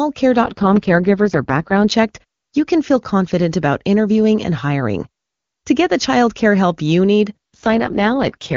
all Care.com caregivers are background checked, you can feel confident about interviewing and hiring. To get the child care help you need, sign up now at